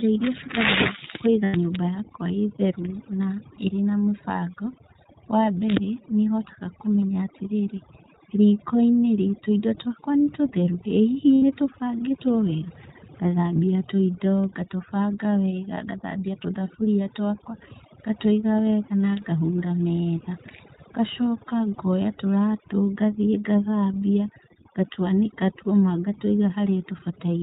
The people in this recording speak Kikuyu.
iria hũthagĩra kũiga nyũmba yakwa ĩ theru na ĩrĩ na mũbango, wambere nĩ hotaga kũmenya atĩrĩrĩ, riko-inĩ rĩ tũindo twakwa nĩ tũtheru? Ĩhihi nĩtũbangĩtwo wega? Ngathambia tũindo ngatũbanga wega, ngathambia tũthaburia twakwa ngatũiga wega na ngahura meetha. Ngacoka ngoya tũratũ na ngthiĩ ngathambia, ngatwanĩka tuoma ngatũiga harĩa tũbataire.